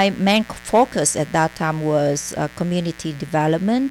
main focus at that time was uh, community development